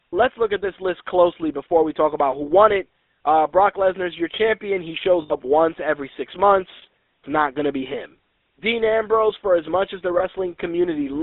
let's look at this list closely before we talk about who won it. Uh, Brock Lesnar's your champion. He shows up once every six months. It's not going to be him. Dean Ambrose, for as much as the wrestling community